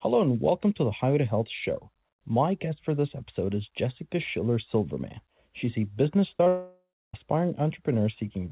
Hello and welcome to the Highway to Health show. My guest for this episode is Jessica Schiller Silverman. She's a business startup aspiring entrepreneurs seeking